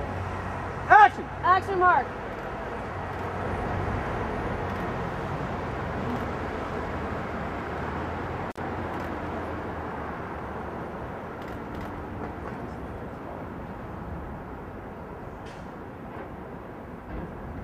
and Action! Action mark!